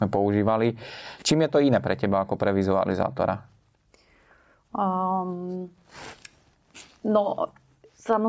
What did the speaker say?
sme používali. Čím je to iné pre teba ako pre vizualizátora? Um, no,